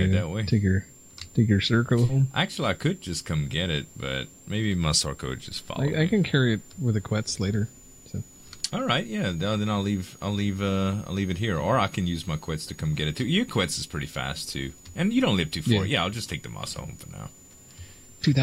head yeah, that way. Take your your circle. Actually, I could just come get it, but maybe my circle would just follow. I, I can carry it with a Quetz later. So. All right, yeah. Then I'll leave. I'll leave. Uh, I'll leave it here, or I can use my Quetz to come get it too. Your Quetz is pretty fast too, and you don't live too far. Yeah. yeah, I'll just take the Moss home for now. Two